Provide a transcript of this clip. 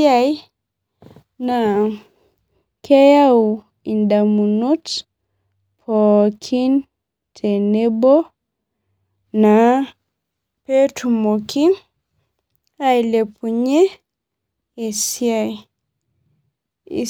naa keyau indamunot pookin tenebo naa petumoki ailepunyie esiai